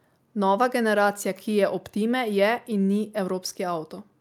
Nova generacija kie optime je in ni evropski avto.